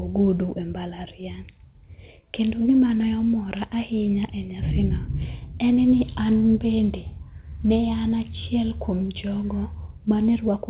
ogudu e mbalariany. Kendo gima ne omora ahinya e nyasi no, en ni an bende ne an achiel kuom jogo maneruako